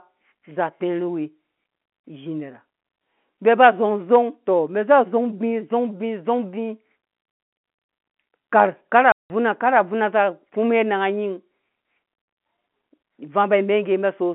zã tã rhawe zhi nerha umbi ba zɔng zɔng tɔh mbi za zɔng bi zɔng bi zɔng bi korh karh abvuna karh abuma zi arumewe ananga nyin ivanga bai mɛɛ nggembi aso